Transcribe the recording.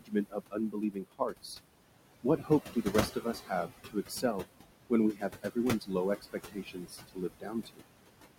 judgment of unbelieving hearts, what hope do the rest of us have to excel when we have everyone's low expectations to live down to?